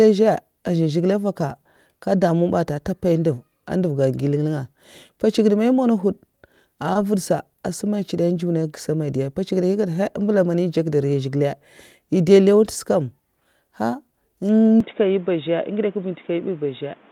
zhè azun zhigilè vhaka nkè damu nta ntèb mpaii ndèv, ndèvga mgi nlènnlènga mpwotsngidè mai uhm monawahèd azuna mvad sama nchièd na njiwna ngèsha mèii dèi!!Mpwitsngidè ngada uhmmmmm èhn mbulaman èh ndjèkdè agidè zhigilè èh dè nlèw ntè sata kam nhann ntèka nyèba azhè ngidè nkyènkyè ntèka nyèinbi ba azhèy